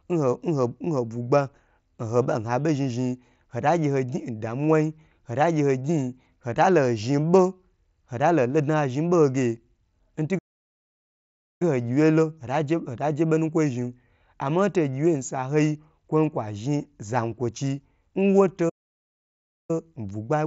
Nho nho bugba nhabo zhi zhi hotagye ho gyn ndamuwayi hotagye hogn hotota lo ho zhi bo hotalo ho lo dna ha zhn boho ge ntige hogyi wye lo hotag hotaje bonukwo yi zhi ama nhotogyi wyei nsahoi kwon kwa zhi zan kwo chi nwo ta bugba